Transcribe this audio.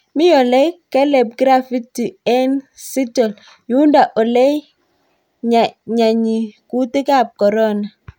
Me ole keleb gravity eng Seattle , yundo ole nyaany kutik ab korona